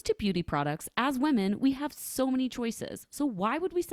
to beauty products, as women, we have so many choices. So, why would we settle